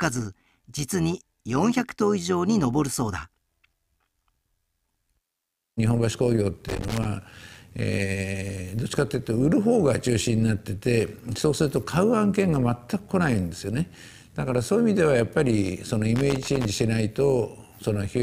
数実に400頭以上に上るそうだ日本橋工業っていうのは、えー、どっちかっていうと売る方が中心になっててそうすると買う案件が全く来ないんですよね。だからそういう意味ではやっぱりそのイメージチェンジしないとそのヒュ